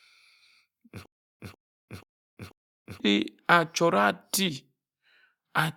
mkpina achort āti